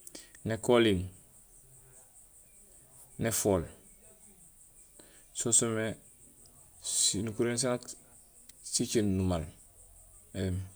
nékoliiŋ, néfool; So soomé sinukuréén sanaak si ciin numaal éém